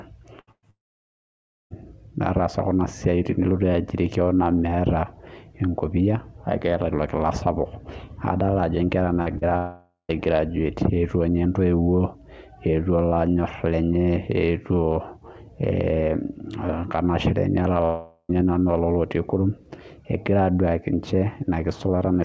Kuna siatin nilotu aijiri kewon amu metaa enkopia kake etaa elo kila sapuk kadol Ajo enkera aing'uraa aigraduate ewuo ninche ntoiwuo etuo lonyor lenye etuo lalashera oo nkanashera enye Lolo otii kurum egira aduake ninche ena kisulata